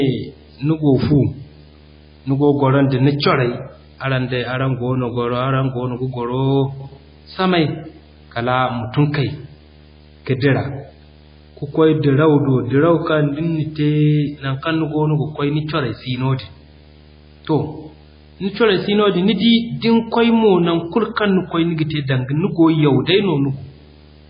nigo fu, nigo goro nda ni corey, araŋ day araŋ goono goro araŋ goono ga goro samay kala ma tun kay ka dira ka kwaay diraw do. Diraw kaŋ din na te nan kaŋ ni goono ga kwaay ni corey si noodin. To ni corey si noodin nidi din kwaay mo nan kulu kaŋ ni kwaay niga te danga nigo yaw day no nigo.